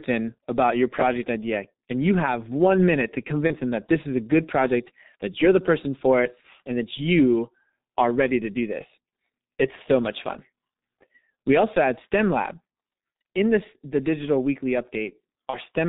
about your project idea. And you have one minute to convince them that this is a good project, that you're the person for it, and that you are ready to do this. It's so much fun. We also had STEM Lab. In this, the digital weekly update, our STEM